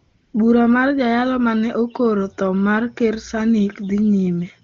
Bura mar jayalo ma ne okoro tho mar ker Sernik dhi nyime